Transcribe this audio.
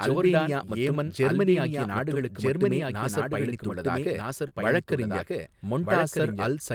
Jordan, Yemen, Albania மற்றும் Germany ஆகிய நாடுகளுக்கு மட்டுமே நாஸர் பயணித்துள்ளதாக வழக்கறிஞர் மொன்டாசர் அல்